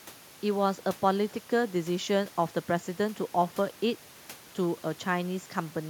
it was a political decision of the president to offer it to a Chinese company